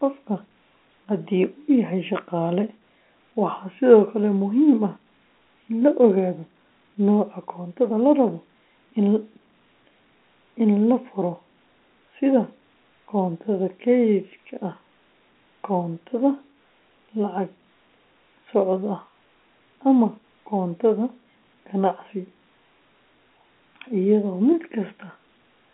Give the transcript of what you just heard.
qofka haddii uu yahay shaqaale. Waxaa sidoo kale muhiim ah in la ogaado nooca koontada la rabo in la furo, sida koonto kayd ah, koonto lacag socod ah, ama koonto ganacsi, iyadoo mid kasta